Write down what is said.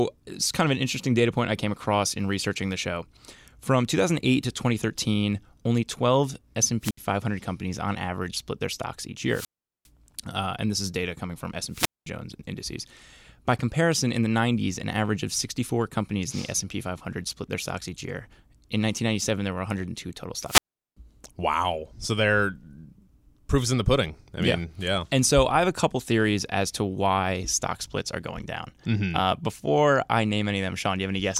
it's kind of an interesting data point I came across in researching the show. From 2008 to 2013, only 12 S&P 500 companies on average split their stocks each Uh, and this is data coming from S&P Jones indices. By comparison, in the 90s, an average of 64 companies in the S&P 500 split their stocks each year. In 1997, there were 102 total stock Wow! So they're proofs in the pudding. I mean, yeah. yeah. And so I have a couple theories as to why stock splits are going down. Mm-hmm. Uh, before I name any of them, Sean, do you have any guesses